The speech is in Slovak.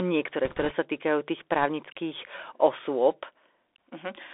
niektoré, ktoré sa týkajú tých právnických osôb. Mhm.